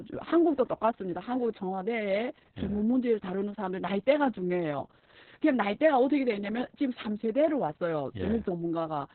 예. 한국도 똑같습니다. 한국 정화대에 중국 예. 문제를 다루는 사람들 나이대가 중요해요. 그럼 나이대가 어떻게 되냐면 지금 3세대로 왔어요. 예. 중국 전문가가.